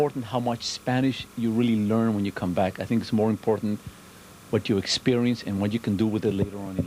how much Spanish you really learn when you come back. I think it's more important what you experience and what you can do with it later on in